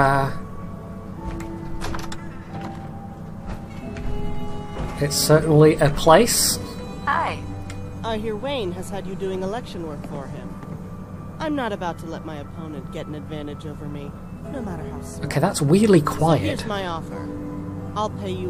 uh, It's certainly a place. Hi. I hear Wayne has had you doing election work for him. I'm not about to let my opponent get an advantage over me, no matter how small. Okay, that's weirdly quiet. So here's my offer. I'll pay you